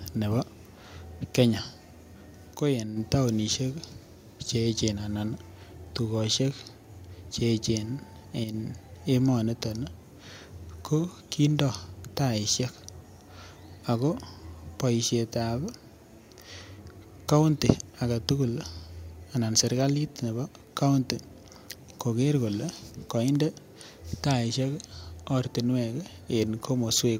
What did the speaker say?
nebo Kenya ko en tounishek ii Cheechen anan tugoshek Cheechen en emoniton ko kindo taishek ako boishetab kounti agetugul anan serkalit nebo kounti koger kole konde taishek ortinwek en komoswekwak.